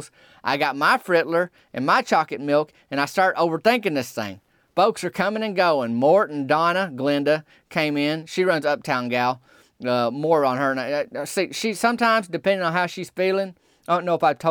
I got my Fritter and my chocolate milk, and I start overthinking this thing. Folks are coming and going. Mort and Donna, Glenda, came in. She runs Uptown Gal uh, more on her. And I, I, see, she sometimes, depending on how she's feeling, I don't know if I told